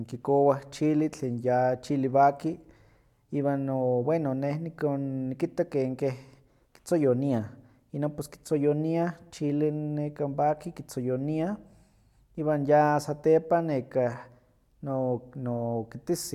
kikowah chili tlen ya chili waki, iwan no, bueno neh nikon- nikita ken- keh kitzoyoniah, inon pues kitzoyoniah chile nekan waki kitzoyoniah, iwan ya satepan nekah no- no- kitisih,